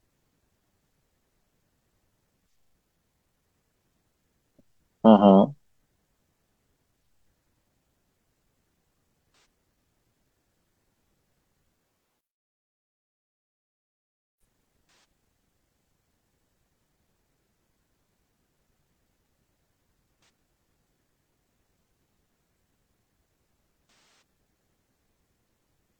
Hı hı.